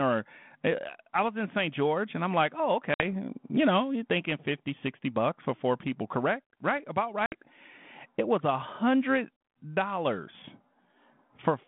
or uh, I was in St. George and I'm like, Oh, okay. You know, you're thinking 50, 60 bucks for four people. Correct. Right. About right. It was a hundred dollars for